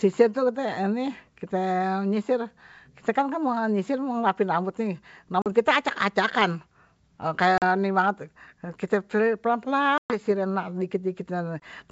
sisir kite nyisir, kite kan mao nyisir mao ngerapihin rambut nih rambut kite acak- acakan kayak nih banget, kite pelan pelan sisirin dikit dikit,